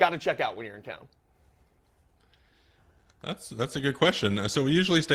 got to check out when you're in town? That's that's a good question. Uh, so we usually stay